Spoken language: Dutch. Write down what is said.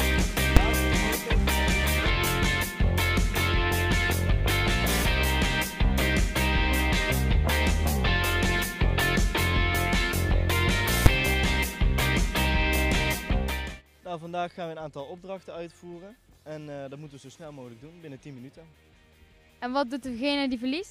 Nou, vandaag gaan we een aantal opdrachten uitvoeren. En eh, dat moeten we zo snel mogelijk doen, binnen 10 minuten. En wat doet degene die verliest?